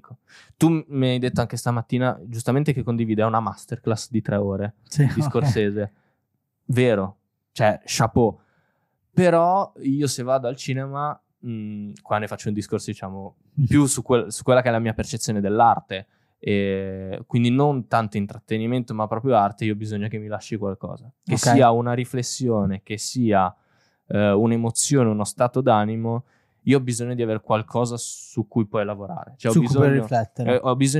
Tu mi hai detto anche stamattina, giustamente, che condivide una masterclass di tre ore sì, di Scorsese. Okay. Vero, cioè, chapeau. Però io se vado al cinema, mh, qua ne faccio un discorso, diciamo, più su, quel, su quella che è la mia percezione dell'arte e ehm, quindi non tanto intrattenimento, ma proprio arte, io ho bisogno che mi lasci qualcosa, che okay. sia una riflessione, che sia eh, un'emozione, uno stato d'animo. Io ho bisogno di avere qualcosa su cui puoi lavorare, cioè, su ho, bisogno, cui riflettere. Eh, ho bisogno